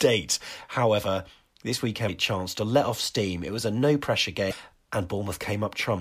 state. However, this weekend great chance to let off steam. It was a no pressure game. And Bournemouth came up trumps,